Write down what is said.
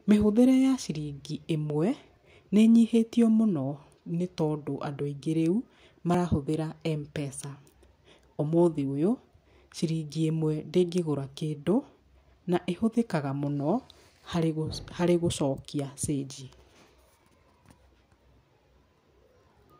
Mĩhũthĩre ya ciringi ĩmwe nĩ ĩnyihĩtio mũno, nĩ tondũ rĩu andũ aingĩ marahũthĩra M-Pesa. Ũmũthĩ ũyũ ciringi ĩmwe ndĩngĩgũra kĩndũ na ĩhũthĩkaga mũno harĩ gũcokia cĩnji.